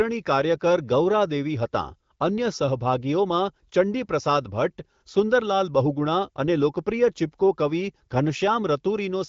અગ્રણી કાર્યકર ગૌરા દેવી હતાં, અન્ય સહભાગીઓમાં ચંડી પ્રસાદ ભટ્ટ, સુંદરલાલ બહુગુણા અને લોકપ્રિય ચિપકો કવિ ઘનશ્યામ રતુરીનો